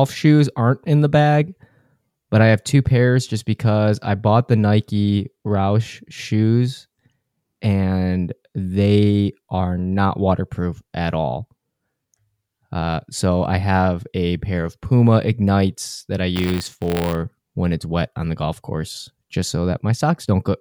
shoes aren't in the bag but I have two pairs just because I bought the Nike Roshe shoes and they are not waterproof at all. Uh, so I have a pair of Puma Ignites that I use for when it's wet on the golf course, just so that my socks don't get